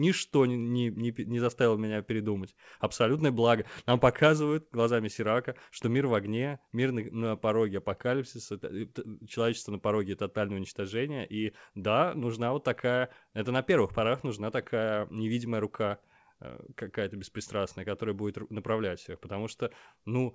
ничто не, не, не, не заставило меня передумать. Абсолютное благо. Нам показывают глазами Сирака, что мир в огне, мир на, на пороге апокалипсиса, человечество на пороге тотального уничтожения. И да, нужна вот такая такая, это на первых порах нужна такая невидимая рука э, какая-то беспристрастная, которая будет направлять всех, потому что, ну,